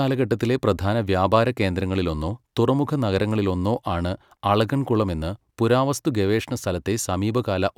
സംഘകാലഘട്ടത്തിലെ പ്രധാന വ്യാപാര കേന്ദ്രങ്ങളിലൊന്നോ തുറമുഖ നഗരങ്ങളിലൊന്നോ ആണ് അളഗൻകുളം എന്ന് പുരാവസ്തുഗവേഷണസ്ഥലത്തെ സമീപകാല